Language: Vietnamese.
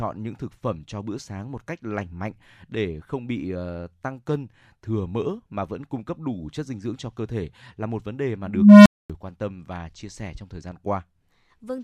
chọn những thực phẩm cho bữa sáng một cách lành mạnh để không bị tăng cân, thừa mỡ mà vẫn cung cấp đủ chất dinh dưỡng cho cơ thể là một vấn đề mà quan tâm và chia sẻ trong thời gian qua. Vâng